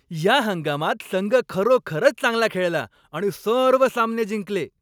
या हंगामात संघ खरोखरच चांगला खेळला आणि सर्व सामने जिंकले.